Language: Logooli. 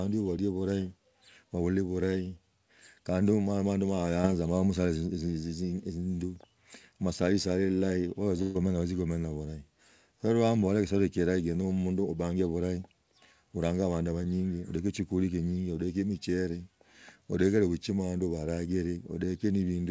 abandu balie bulahi baure bulahi kandi abandu bamala bayanza ma amusali ebindu masai sahi ilahilwa batsia, khumenya batsia khumenya bulah, khulwa mboraa kisero kirahi kenya amundu abanga bulahi orange abandu banyingi, odeke chiokhola kinyigi odeke muchere odikere obichima abandu